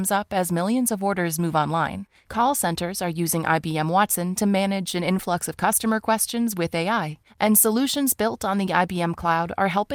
up as millions of orders move online. Call centers are using IBM Watson to manage an influx of customer questions with AI. And solutions built on the IBM cloud are helping